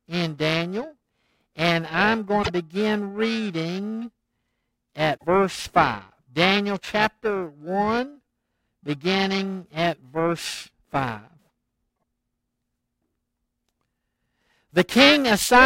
in Daniel, and I'm going to begin reading at verse 5. Daniel chapter 1, beginning at verse 5. The king assigned